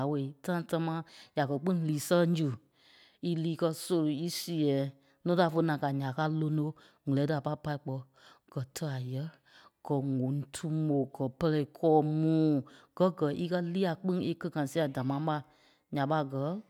nào time támaa ya kɛ́ kpîŋ lí sɛŋ su ílîi kɛ́ sóli í séɛɛ nuu da fo naa ká ya ka lóno ɣîla tí a pai pâi kpɔ́ kɛ́ tɛ́ a yɛ̂ gɛ́ ŋ̀óŋ túmo gɛ́ pɛ́lɛ íkɔɔ mu. Gɛ gɛ́ íkɛ lia kpîŋ íkili-ŋai sia damaa mai nya ɓa gɛ